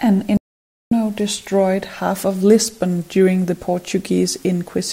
An inferno destroyed half of Lisbon during the Portuguese inquisition.